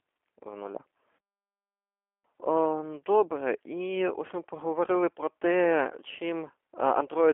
з нуля. О, е, добре, і ось ми поговорили про те, чим е, Android